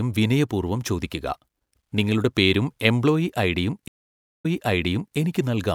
വിനയപൂർവം ചോദിക്കുകഃ 'നിങ്ങളുടെ പേരും എംപ്ലോയീ ഐഡിയും എനിക്ക് നൽകാമോ?